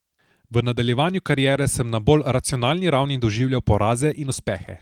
V nadaljevanju kariere sem na bolj racionalni ravni doživljal poraze in uspehe.